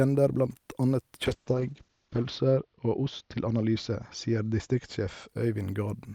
sender blant annet kjøttdeig, pølser og ost til analyse , sier distriktssjef Øivind Gaden.